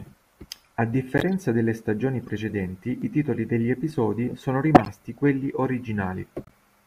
A differenza delle stagioni precedenti i titoli degli episodi sono rimasti quelli originali.